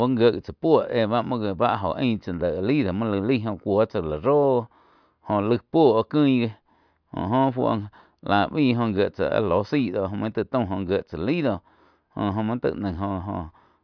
gie gi tsáh puo éh ba muo bah óh ain tsah de laí la muo laig laí joh cuo tsá la roh joh laig puo kuin gi joh oh fuo lá bái joh gíe tsá áh lóh zái do joh main tai taun jo gie tsáh laí doh jo-jo muo taig naíh jo-jo